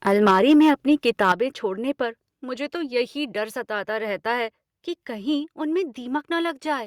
अलमारी में अपनी किताबें छोड़ने पर तो मुझे यही डर सताता रहता है कि कहीं उनमें दीमक न लग जाएँ।